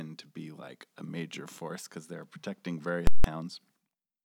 to be like a major force because they're protecting various towns.